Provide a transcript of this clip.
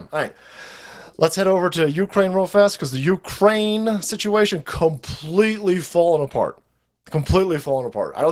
All right. Let's head over to Ukraine real fast because the Ukraine situation completely fallen apart. Completely fallen apart. I don't